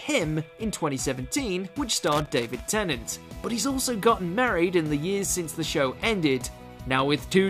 Him in 2017, which starred David Tennant. But he's also gotten married in the years since the show ended, now with two